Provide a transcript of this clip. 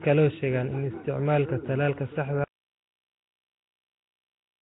kaloo sheegeen in isticmaalka tallaalka saxda